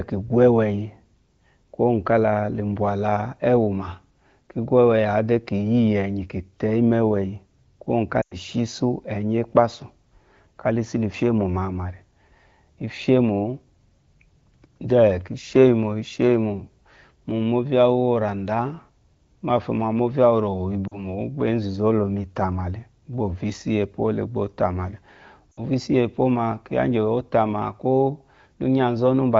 ki gu eweyi kuwo ugú kala le bwala ewuma kibɔ eweyi adé kiye eyi enyí kúwogu ka shi isu le ye kpasu ka isu le femuma mari ifemo then ishemo ishemo mo vyawu orada omafu ma mo vya owurowomi bomowu gba ezu zu rhe mita male isu iyi epoma kiya gi bɔ otama leyi mba bɔ kɔ